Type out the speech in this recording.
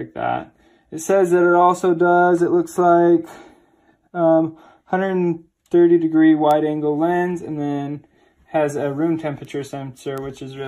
like that. It says that it also does, it looks like, um, 130 degree wide angle lens and then has a room temperature sensor, which is